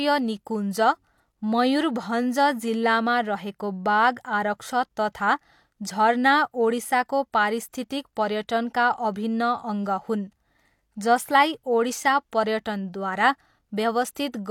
निकुञ्ज, मयुरभञ्ज जिल्लामा रहेको बाघ आरक्ष तथा झरना ओडिसाको पारिस्थितिक पर्यटनका अभिन्न अङ्ग हुन्, जसलाई ओडिसा पर्यटनद्वारा व्यवस्थित